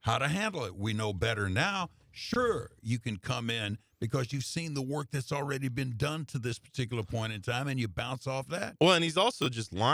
how to handle it. We know better now. Sure, you can come in because you've seen the work that's already been done to this particular point in time and you bounce off that. Well, and he's also just lying